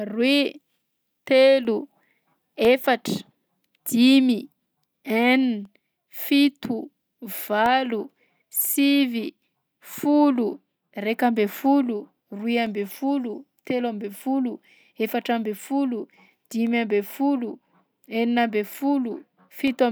aroy, telo, efatra, dimy, enina, fito, valo, sivy, folo, raika amby folo, roy amby folo, telo amby folo, efatra amby folo, dimy amby folo, enina amby folo, fito